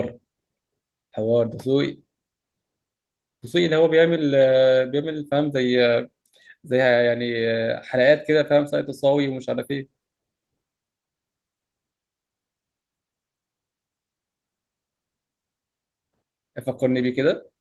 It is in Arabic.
حوار دسوقي دسوقي اللي هو بيعمل آه، بيعمل فاهم زي زي يعني آه، حلقات كده فاهم سايت الصاوي ومش عارف ايه فكرني بيه كده